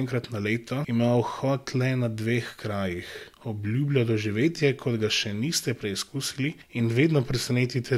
enkrat na leto, ima vhod le na dveh krajih, obljublja doživetje, kot ga še niste preizkusili in vedno preseneti